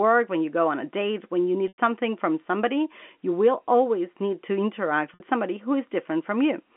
work, when you go on a date, when you need something from somebody, you will always need to interact with somebody who is different from you.